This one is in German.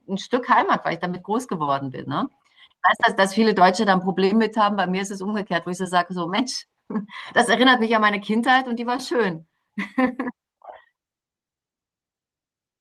ein Stück Heimat, weil ich damit groß geworden bin. Ne? Ich weiß, dass, dass viele Deutsche da ein Problem mit haben. Bei mir ist es umgekehrt, wo ich so sage, so Mensch, das erinnert mich an meine Kindheit und die war schön.